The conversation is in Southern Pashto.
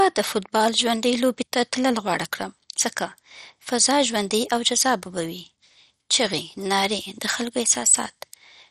به د فوتبال ژوندۍ لوبې ته تلل غوره کړم، ځکه: فضا ژوندۍ او جذابه وي؛ چیغې، نعرې، د خلکو احساسات.